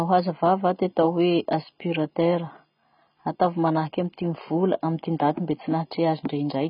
hazavà va ty atao hoe aspirateur? Ataovy manahky amy ty mivola amy ty ndaty mbe tsy nahatrea azy ndre indraiky